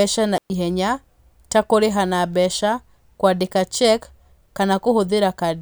mbeca na ihenya, ta kũrĩha na mbeca, kwandĩka cheque, kana kũhũthĩra kadi